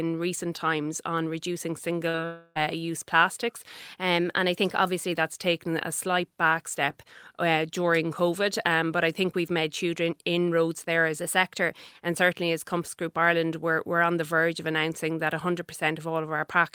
in recent times on reducing single uh, use plastics. Um, and I think obviously that's taken a slight back step uh, during COVID. Um, but I think we've made huge inroads there as a sector. And certainly as Compass Group Ireland, we're, we're on the verge of announcing that 100% of all of our packaging